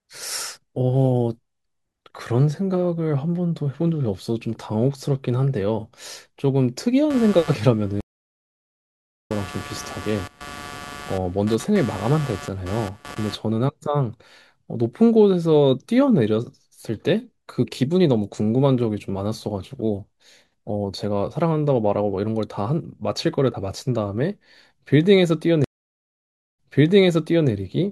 어, 그런 생각을 한 번도 해본 적이 없어서 좀 당혹스럽긴 한데요. 조금 특이한 생각이라면은 거랑 좀 비슷하게 어, 먼저 생을 마감한다 했잖아요. 근데 저는 항상 어, 높은 곳에서 뛰어내렸을 때 그 기분이 너무 궁금한 적이 좀 많았어가지고 어, 제가 사랑한다고 말하고 뭐 이런 걸 다 한, 마칠 거를 다 마친 다음에 빌딩에서 뛰어내리기